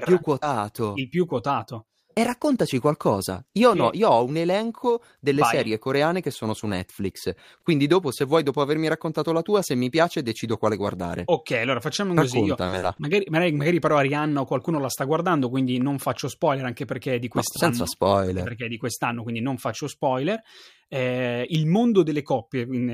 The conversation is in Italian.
più quotato. Il più quotato. E raccontaci qualcosa. Io sì. no, io ho un elenco delle Vai. serie coreane che sono su Netflix. Quindi dopo, se vuoi, dopo avermi raccontato la tua, se mi piace, decido quale guardare. Ok, allora facciamo così. Io, magari, magari, però Arianna o qualcuno la sta guardando, quindi non faccio spoiler, anche perché è di quest'anno. No, senza spoiler. Perché è di quest'anno, quindi non faccio spoiler. Eh, il mondo delle coppie, eh,